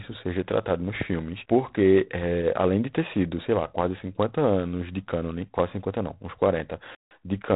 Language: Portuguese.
isso seja tratado nos filmes, porque é, além de ter sido, sei lá, quase 50 anos de cânone, quase 50 não, uns 40, de